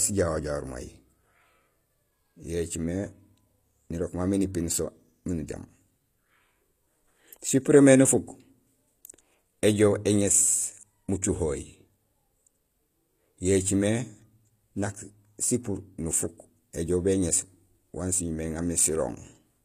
jahoor may yo écimé nirok ma miin ipiin so miin ujaam. Sipurémé nufuk, éjoow éŋéés mucohoheey yo écimé nak sipuur nufuk éjoow béŋéés wan siñumé éŋa miin sirooŋ.